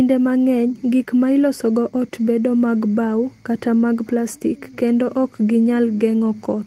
Kinde mang'eny, gik ma ilosogo ot bedo mag bao kata mag plastik, kendo ok ginyal geng'o koth.